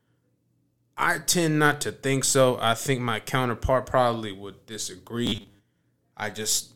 I tend not to think so. I think my counterpart probably would disagree. I just